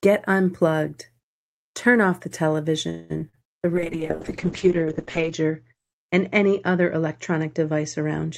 Get unplugged, turn off the television, the radio, the computer, the pager, and any other electronic device around